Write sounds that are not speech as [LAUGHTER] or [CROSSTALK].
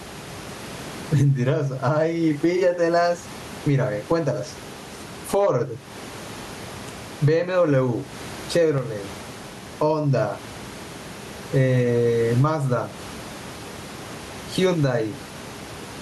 [LAUGHS] Mentiroso. Ay, píllatelas. Mira, ve, cuéntalas. Ford, BMW, Chevrolet, Honda, eh, Mazda, Hyundai,